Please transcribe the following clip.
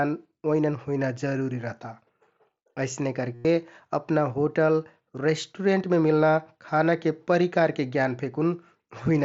ओइनन हुइना जरुरि रहता । अइसने करके अपना होटल, रेष्‍टुरेन्टमे मिल्ना खानाके परिकारके ज्ञान फेकुन हुइना